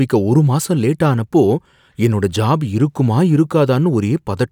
ஒரு மாசம் லேட் ஆனப்போ என்னோட ஜாப் இருக்குமா இருக்காதான்னு ஒரே